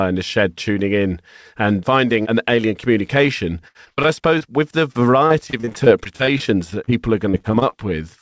in the shed tuning in and finding an alien communication. But I suppose with the variety of interpretations that people are going to come up with